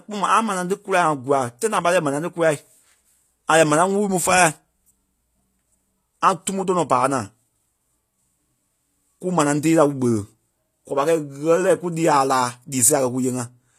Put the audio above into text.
ã- ã manaŋ tí kulai ã kùla, tãi da ŋa pâi lɛɛi manaŋ tí kúlai ŋa lɛɛ manaŋ tí kulai ŋa lɛɛ manaŋ wurui mu falai ŋá tumu tɔnɔ paa naa kúu manaŋ tée la kú gbele kwa pâi kɛ̂i ɣɛ́lɛi kú líi aâ laa lii sêe aâ kɛ́ kú yée ŋá.